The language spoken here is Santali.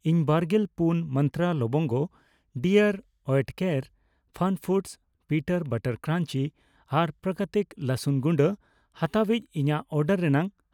ᱤᱧ ᱵᱟᱨᱜᱮᱞ ᱯᱩᱱ ᱢᱟᱱᱛᱨᱟ ᱞᱚᱵᱚᱝᱜᱚ, ᱰᱤᱟᱨᱹ ᱳᱭᱮᱴᱠᱮᱨ ᱯᱷᱟᱱᱯᱷᱩᱰᱚᱥ ᱚᱤᱱᱟᱴ ᱵᱟᱨᱟᱴ ᱠᱨᱟᱧᱡᱤ ᱟᱨ ᱯᱨᱟᱠᱨᱤᱛᱤᱠ ᱨᱟᱥᱩᱱ ᱜᱩᱰᱟᱹ ᱦᱟᱛᱟᱣᱤᱡᱽ ᱤᱧᱟᱜ ᱚᱰᱟᱨ ᱨᱮᱱᱟᱜ